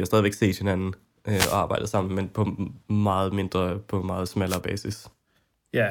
har stadigvæk set hinanden øh, og arbejdet sammen, men på meget mindre, på meget smallere basis. Ja.